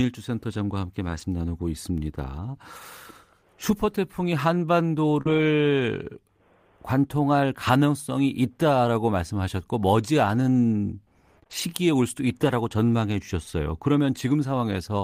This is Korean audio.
센터장과 함께 말씀 나누고 있습니다. 슈퍼 태풍이 한반도를 관통할 가능성이 있다라고 말씀하셨고 머지 않은 시기에 올 수도 있다라고 전망해 주셨어요. 그러면 지금 상황에서